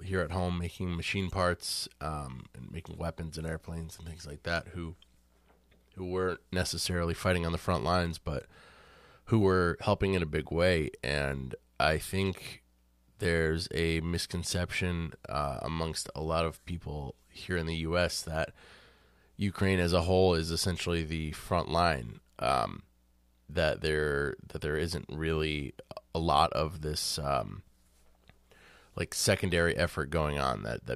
here at home making machine parts um, and making weapons and airplanes and things like that who who weren't necessarily fighting on the front lines, but who were helping in a big way. And I think there's a misconception uh, amongst a lot of people here in the U.S. that Ukraine as a whole is essentially the front line. Um, that there that there isn't really a lot of this um, like secondary effort going on. That that